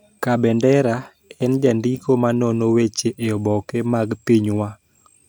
Kabendera, en jandiko ma nono weche e oboke mag pinywa